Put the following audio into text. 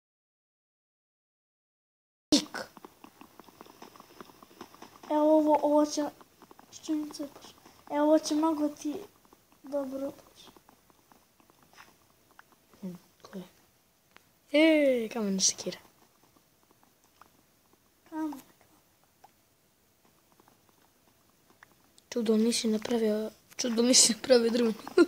Pik. Evo ovo, ovo će, što mi cepaš? Evo ovo će mnogo ti dobro paš. Koje? Ej, kamen se kira. Kamen. Čudo, nisi napravio, čudo, nisi napravio drvo.